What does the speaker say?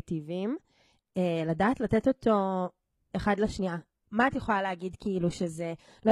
ומיטיבים, אה, לדעת לתת אותו אחד לשנייה. מה את יכולה להגיד כאילו שזה, לא